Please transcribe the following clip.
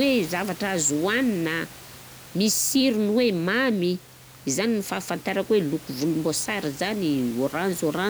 hoe zavatra azo oanina, misy sirony hoe mamy, zany ny fahafantarako hoe loko volomboasary zany, ôranziôranzy